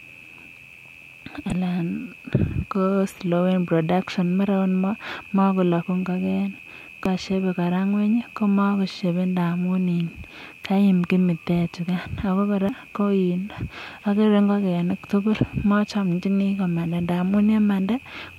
Alan ko slowen production mara ot komokoloku ingokenik kochekoshebe koraa ngweny komokoshebe koraa ndamun kaim kimitek chukan . Abokoraa ko in okere ingokenik tukul mochomchinii komanda amun yemanda